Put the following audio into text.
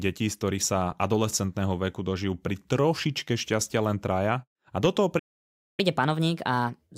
detí, z ktorých sa adolescentného veku dožijú pri trošičke šťastia len traja a do toho príde panovník a